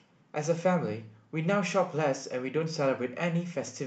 as a family we now shop less and we don't celebrate any